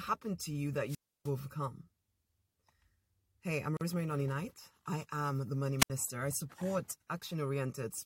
happen to you that overcome. Hey, I'm Rosemary Nonny Knight. I am the money minister. I support action oriented